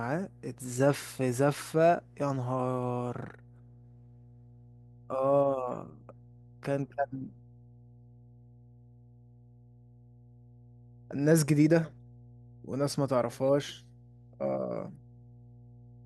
معاه اتزف زفة يا نهار اه كان كان ناس جديدة وناس ما تعرفهاش آه.